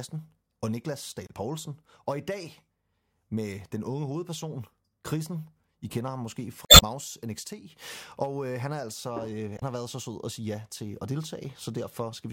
Lassen og Niklas Stahl Poulsen. Og i dag med den unge hovedperson, Krisen. I kender ham måske fra Mouse NXT, og øh, han er altså øh, har været så sød at sige ja til at deltage, så derfor skal vi